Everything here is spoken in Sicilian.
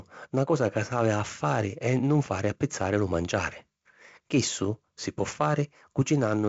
na cosa ca s'havi a fari è nun fari appizzari lu manciari. Chissu si po fari cucinannu